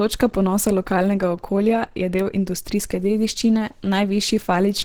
točka ponosa lokalnega okolja, je del industrijske dediščine, najvišji falični